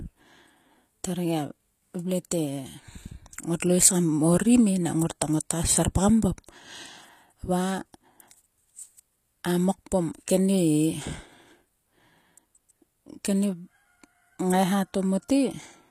ther gia vle te ngotlo is kam orom e ngota serpgam vop. Va a mok pom. Keni ngaiha to mote.